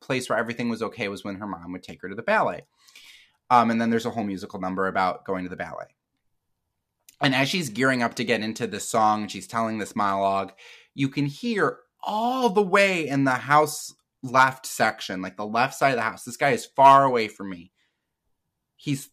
place where everything was okay was when her mom would take her to the ballet. Um, and then there's a whole musical number about going to the ballet. And as she's gearing up to get into this song she's telling this monologue, you can hear all the way in the house left section, like the left side of the house. This guy is far away from me. He's